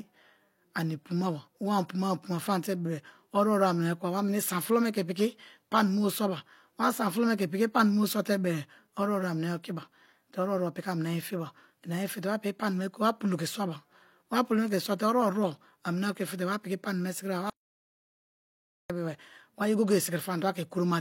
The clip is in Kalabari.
ani puma ba wa ani pum u-puma fam te be-e oruwo-ruwo a mina yea okiba, wa meni sani fulo me ke piki pani me bo swaba wa sani fulo me ke panime bo swate bee oruwo-ruwo a yea okiba, te oruwo-oruwo a mina yea okiba, te oruwo-oruwo a mira yea fiba, ina yea fite wa piki pani me wa pulo ke swaba, wa pulo me ke swa te-e oruwo-ruwo a mina yea oki fite wa piki pani me sikiriba wa te bebe-e, wa ye goge-e sikiri fam te wa ke kuroma